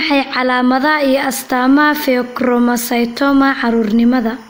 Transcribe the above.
maxay calaamadaha iyo astaamaha Pheochromocytoma, caruurnimada?